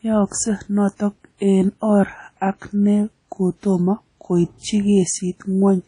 Yaakse noto eng' or ne ak ko tomo koitchi kesiit ng'wong'